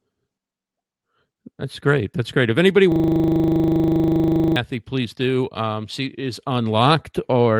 That's great. That's great. If anybody Cathy, please do. Um, she is unlocked, or